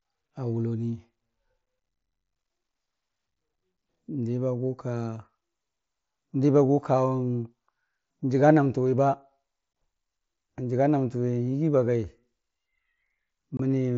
a wuloni n'diba gʊka n'diba gʊkawʊng jəga namtəwi n'jəga namtəwi n'yəgiibagai məni